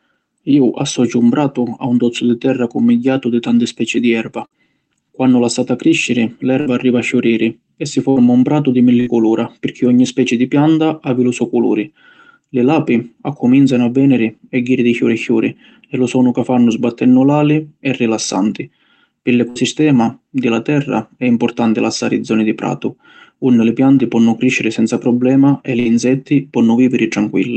Iu associu un pratu a tozzu di terra cummigghiatu di tanti speci di erva. Quannu lassata crisciri, l’erva arriva a ciuriri e si forma un pratu di milli culura pirchì ogni speci di pianta havi lu so culuri. Li lapi, accuminzanu a veniri e jiri di ciuri ciuri e lu sonu ca fannu sbattennu l’ali è rilassanti. Pi l’ecosistema di la terra è importanti lassari zoni di pratu, unni li pianti ponnu crisciri senza problema e li insetti ponnu viviri tranquilli.